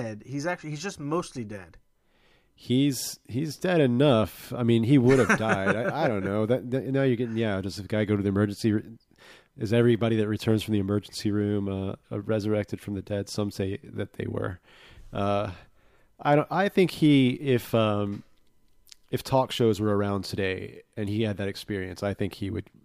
He's actually he's just mostly dead he's he's dead enough. I mean, he would have died. I, I, don't know. That, that, now you're getting yeah. Does the guy go to the emergency? Is everybody that returns from the emergency room uh, uh, resurrected from the dead? Some say that they were. Uh, I don't. I think he if um, if talk shows were around today and he had that experience, I think he would